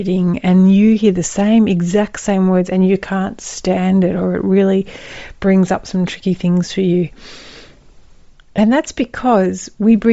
reading and you hear the same, exact same words and you can't stand it, or it really brings up some tricky things for you. And that's because we bring